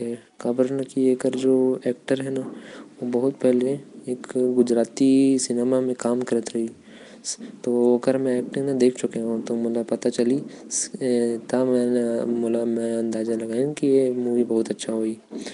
के है। क्योकि एकर में जो हीरो हवे ओके में जानतो। पहले भी कुछ फ़िल्म में काम कर चुकिस है। एकर ट्रेलर भी देखे रहेन बढ़िया रहिस। एकर खातिर मोके पता रहिस फ़िल्म अच्छा होही।